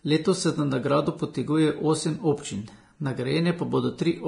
Letos se za nagrado poteguje osem občin, nagrajene pa bodo tri